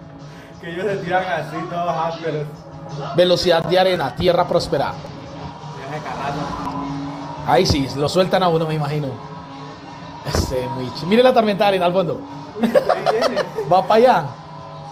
que ellos se tiran así todos Velocidad de arena, tierra próspera. Ahí sí, lo sueltan a uno, me imagino. Este, mire la tormenta de arena al fondo. Va para allá.